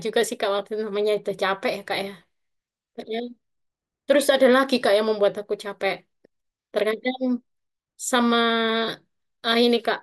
juga sih kak waktu itu, namanya udah capek ya kak ya. Ternyata- Terus ada lagi kak yang membuat aku capek. Terkadang sama ah, ini kak,